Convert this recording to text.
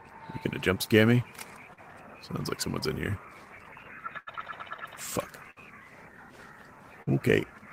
You gonna jump scare me? Sounds like someone's in here. Fuck. Okay.